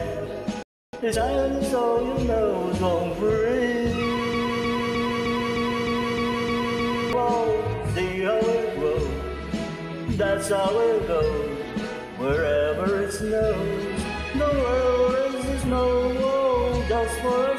head. It's shining so you know it's gonna freeze. snowball, see how it grows. That's how it goes, wherever it snows. The world is a snowball, just for a